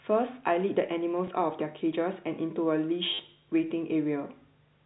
first I lead the animals out of their cages and into a leashed waiting area